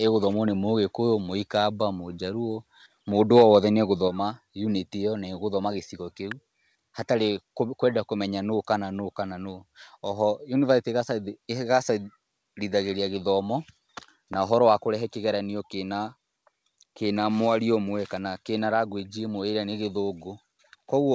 ĩgũthomwo nĩ mũgĩkũyũ ,mũikamba, mũjaluo, mũndũ o wothe nĩ egũthoma unit ĩyo, nĩ egũthoma gĩcigo kĩu hatarĩ na kwenda kũmenya nũ kana nũ kana nũ, oho yunibacĩtĩ ĩgacagĩria gĩthomo na ũhoro wa kũrehe kĩgeranio kĩna mwario ũmwe , kana kĩna [cs[ language ĩmwe ĩrĩa nĩ gĩthũngũ , kũgwo